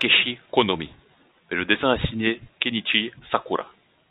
Takeshi Konomi, mais le dessin est signé Kenichi Sakura.